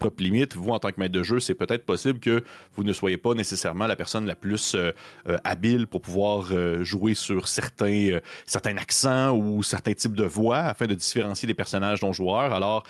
propres limites. Vous, en tant que maître de jeu, c'est peut-être possible que vous ne soyez pas nécessairement la personne la plus euh, euh, habile pour pouvoir euh, jouer sur certains, certains accents ou certains types de voix afin de différencier les personnages dont joueurs. Alors,